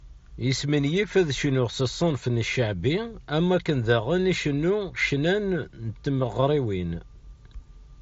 Yesmenyif ad yecnu s ṣṣenf n cceɛbi, am wakken daɣen icennu ccna n tmeɣriwin.